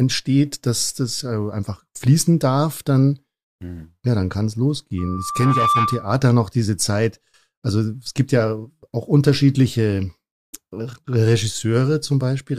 entsteht, dass das äh, einfach fließen darf, dann mhm. ja, dann kann es losgehen. Das kenne ich auch vom Theater noch diese Zeit. Also es gibt ja auch unterschiedliche äh, Regisseure zum Beispiel,